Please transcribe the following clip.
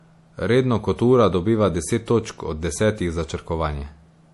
Redno kot ura dobiva deset točk od desetih za črkovanje.